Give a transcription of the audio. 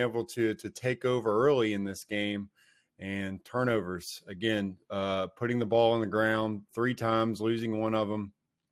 able to to take over early in this game. And turnovers again, uh, putting the ball on the ground three times, losing one of them.